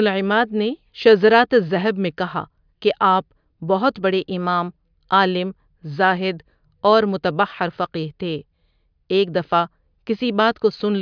العماد نے شذرات الذہب میں کہا کہ آپ بہت بڑے امام، عالم، زاهداور متبحر فقیہ تھے، ایک دفعہ کسی بات کو سن